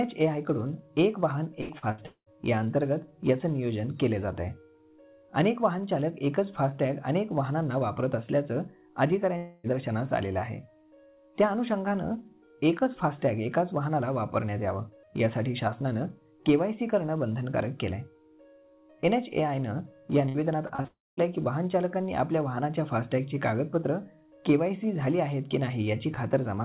H A आयकडून एक वाहन एक फास्टॅग या अंतर्गत याचं नियोजन केले जात आहे अनेक वाहन चालक एकच फास्टॅग अनेक वाहनांना वापरत असल्याचं अधिकाऱ्यांच्या निदर्शनास आलेलं आहे त्या अनुषंगानं एकच फास्टॅग एकाच वाहनाला वापरण्यात यावं यासाठी शासनानं के वाय सी करणं बंधनकारक केलं आहे एन एच ए आयनं या निवेदनात असं म्हटलंय की वाहन चालकांनी आपल्या वाहनाच्या फास्टॅगची कागदपत्र के वाय सी झाली आहेत की नाही याची खातरजमा